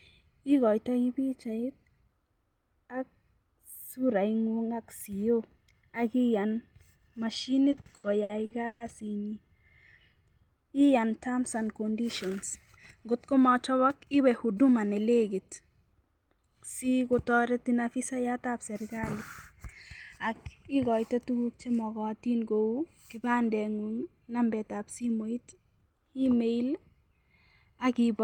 ikoitoi bichait ak surait ngung ak siet akikany mashinit koyai kasinyin iyai term and conditions kot komachobok iwe huduma nenekit sikotareti afisayat ab serikalit aknikaite tuguk chemakatin Kou kibandengung ,nambet ab simoit, email,